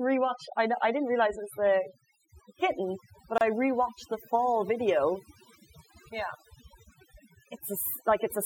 rewatch. I know, I didn't realize it was the the kitten, but I rewatched the fall video. Yeah. It's a, like it's a